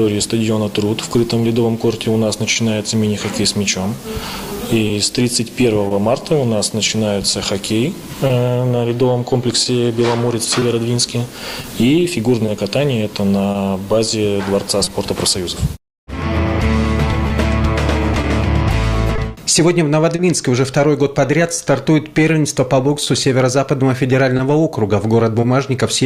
стадиона «Труд» в крытом ледовом корте у нас начинается мини-хоккей с мячом. И с 31 марта у нас начинается хоккей э, на ледовом комплексе «Беломорец» в Северодвинске. И фигурное катание – это на базе Дворца спорта профсоюзов. Сегодня в Новодвинске уже второй год подряд стартует первенство по боксу Северо-Западного федерального округа. В город Бумажников